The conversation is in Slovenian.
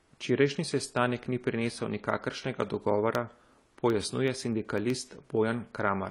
Včerajšnji sestanek ni prinesel nikakršnega dogovora, pojasnjuje sindikalist Bojan Kramar.